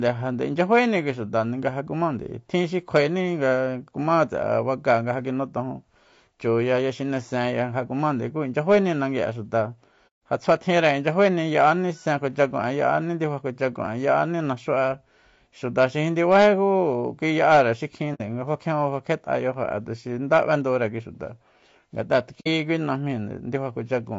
ja nde inchya faéni kui xuta nga ja kumande tjin xi kjuaeni nga ja kuma tse'e bak'aa nga ja kinutojun chuya ya xinesenya jakumande ja nde inchya faéni nangui'e xuta ja tsjuatjinre inchya faeni yaní sen'e kjuachakun'e ya'ani ndifa kjuachakun'e ya'ani naxu'e xuta xi jindibájí ku kui ya'are xikjinde nga fa kjejun fa kjet'a yajo'e tuxi nda b'endure kui xuta ngat'a dki kui najminde ndifa kjuachakúun